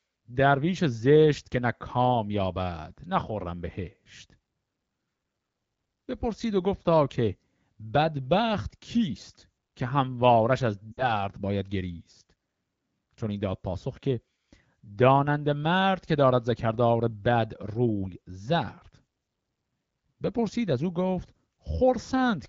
درویش زشت که نه کام یابد نه خورم بهشت بپرسید و گفتا که بدبخت کیست که هم وارش از درد باید گریست چون این داد پاسخ که دانند مرد که دارد زکردار بد روی زرد بپرسید از او گفت خورسند